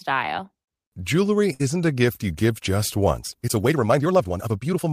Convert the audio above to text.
style. Jewelry isn't a gift you give just once, it's a way to remind your loved one of a beautiful